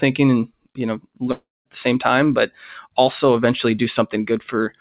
thinking and you know learn the same time but also eventually do something good for